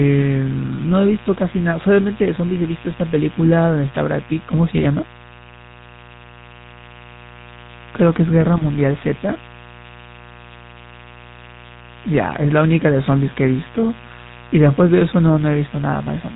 no he visto casi nada, solamente de zombies he visto esta película donde está Brad Pitt, ¿cómo se llama? Creo que es Guerra Mundial Z. Ya, es la única de zombies que he visto. Y después de eso no, no he visto nada más de